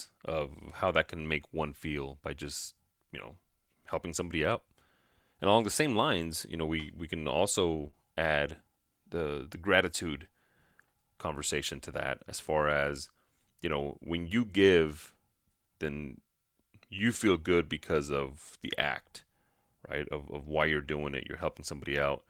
of how that can make one feel by just, you know, helping somebody out. And along the same lines, you know, we, we can also add the the gratitude conversation to that as far as, you know, when you give, then you feel good because of the act right? Of, of why you're doing it. You're helping somebody out,